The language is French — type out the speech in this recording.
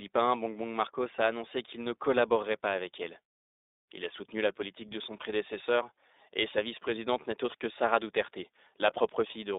philippin, Bongbong Marcos, a annoncé qu'il ne collaborerait pas avec elle. Il a soutenu la politique de son prédécesseur, et sa vice-présidente n'est autre que Sarah Duterte, la propre fille de